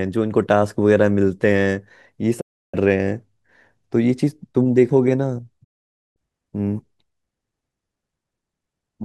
हैं जो इनको टास्क वगैरह मिलते हैं ये सब रहे हैं तो ये चीज तुम देखोगे ना हम्म हम्म